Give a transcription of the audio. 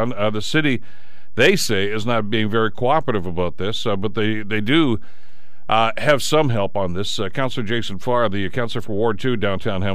Uh, the city, they say, is not being very cooperative about this, uh, but they, they do uh, have some help on this. Uh, councilor Jason Farr, the councilor for Ward 2, downtown